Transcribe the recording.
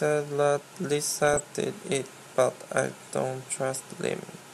said that Lisa did it but I dont trust him.